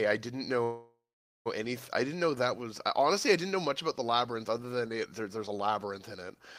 I didn't know any. I didn't know that was. Honestly, I didn't know much about the labyrinth other than it, there, there's a labyrinth in it.